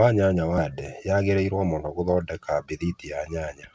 wa nyanya wa ngirande yagĩrĩirũo mũno gũthondeka bĩthiti ya nyanya